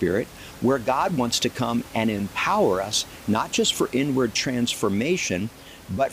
Spirit where God wants to come and empower us, not just for inward transformation, but